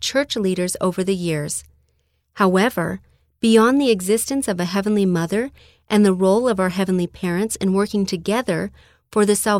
church leaders over the years. However, beyond the existence of a Heavenly Mother and the role of our Heavenly Parents in working together for the